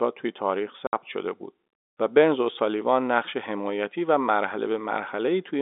توی تاریخ ثبت شده بود و برنز و سالیوان نقش حمایتی و مرحله به مرحله توی